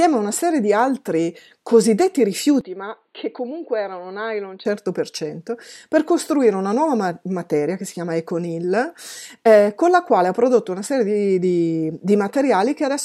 a una serie di altri cosiddetti rifiuti, ma che comunque erano nylon certo per cento, per costruire una nuova ma- materia che si chiama Econil, eh, con la quale ha prodotto una serie di, di, di, materiali che adesso